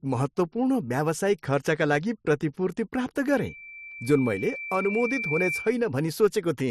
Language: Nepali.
महत्त्वपूर्ण व्यावसायिक खर्चका लागि प्रतिपूर्ति प्राप्त गरेँ जुन मैले अनुमोदित हुनेछैन भनी सोचेको थिएँ।